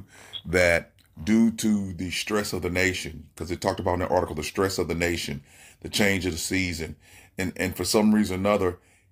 that due to the stress of the nation, because it talked about in the article the stress of the nation, the change of the season, and and for some reason or another,